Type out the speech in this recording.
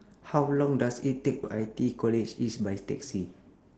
How Long Does IT Take I T E College East By Taxi